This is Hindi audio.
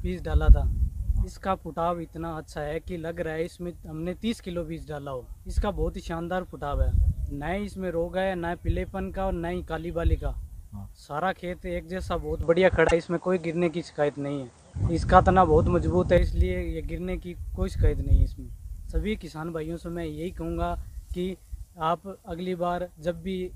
बीज डाला था इसका पुटाव इतना अच्छा है कि लग रहा है इसमें हमने तीस किलो बीज डाला हो इसका बहुत ही शानदार पुटाव है न ही इसमें रोग है न पीलेपन का और न ही काली बाली का हाँ। सारा खेत एक जैसा बहुत बढ़िया खड़ा है इसमें कोई गिरने की शिकायत नहीं है इसका तना बहुत मजबूत है इसलिए ये गिरने की कोई शिकायत नहीं है इसमें सभी किसान भाइयों से मैं यही कहूँगा कि आप अगली बार जब भी